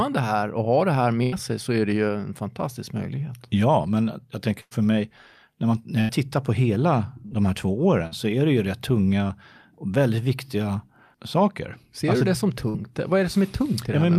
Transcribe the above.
man det här och har det här med sig så är det ju en fantastisk möjlighet. Ja, men jag tänker för mig, när, man, när jag tittar på hela de här två åren så är det ju rätt tunga och väldigt viktiga saker. Ser alltså, du det som tungt? Vad är det som är tungt? I ja, men